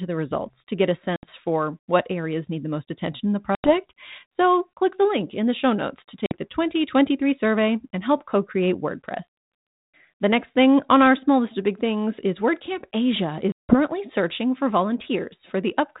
the results to get a sense for what areas need the most attention in the project. So click the link in the show notes to take the 2023 survey and help co create WordPress. The next thing on our small list of big things is WordCamp Asia is currently searching for volunteers for the upcoming